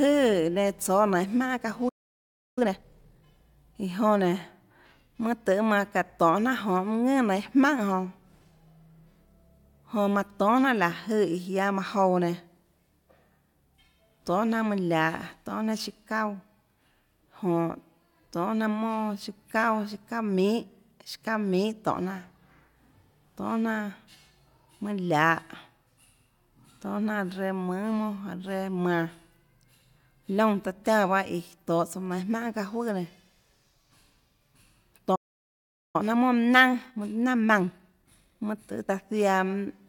jnanà monà siâ çauà siâ çauà minhà siâ çauà minhà tónhå jnanàtonhà jnanàmønâ lahå tonhà jnanà reâ mønhà monà aã reâ manã liónã taã tiánã pahâ iã tohå tsouã nainhå jmaùnhà guiohà çaâ juøà nenã tónhå jnanà monà mønâ naønà mønâ naønà maùnã mønâ tøhê taã ziaã